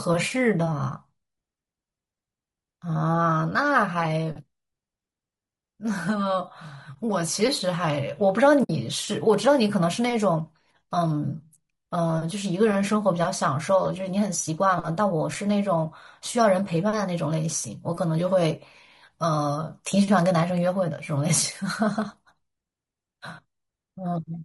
合适的啊，那还，那我其实还，我不知道你是，我知道你可能是那种，嗯嗯、呃就是一个人生活比较享受，就是你很习惯了，但我是那种需要人陪伴的那种类型，我可能就会，呃，挺喜欢跟男生约会的这种类型。嗯。